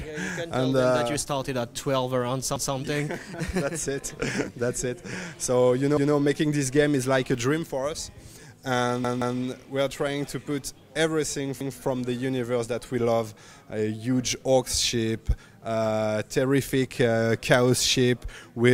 you can tell and, uh, that you started at 12 around something. that's it. that's it. So you know, making this game is like a dream for us, and we are trying to put everything from the universe that we love: a huge orc ship, uh, terrific uh, chaos ship